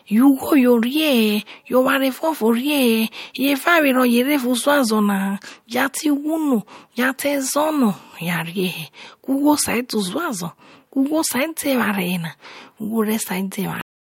jo a ti whu no jo a te zo no arie hie ugho sai de uzazo ugho sai de aware yena ugho re sai de aware yena